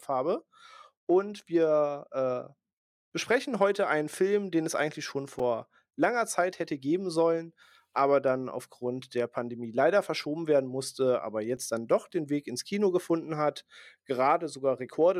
habe. Und wir äh, besprechen heute einen Film, den es eigentlich schon vor langer Zeit hätte geben sollen, aber dann aufgrund der Pandemie leider verschoben werden musste, aber jetzt dann doch den Weg ins Kino gefunden hat, gerade sogar Rekorde